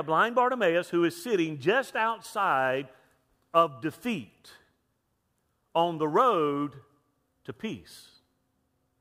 blind Bartimaeus who is sitting just outside of defeat on the road to peace.